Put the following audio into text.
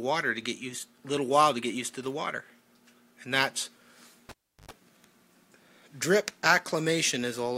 water to get used little while to get used to the water and that's drip acclimation is all